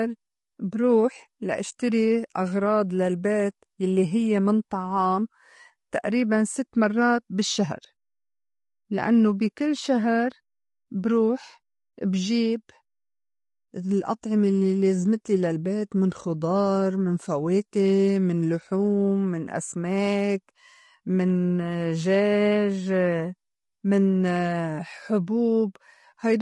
بروح لأشتري أغراض للبيت يلّي هيّ من طعام تقريباً ست مرّات بالشّهر لإنّو بي كل شهر بروح بجيب الأطعمة لّي لازمتلي للبيت من خُضار، من فواكه، من لحوم، من أسماك، من جاج، من حُبوب هيدول